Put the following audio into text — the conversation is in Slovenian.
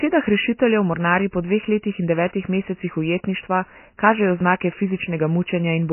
besedah rešiteljev mornarji po dveh letih in devetih mesecih ujetništva kažejo znake fizičnega mučenja in